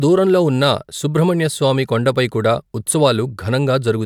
దూరంలో ఉన్న సుబ్రహ్మణ్య స్వామి కొండపై కూడా ఉత్సవాలు ఘనంగా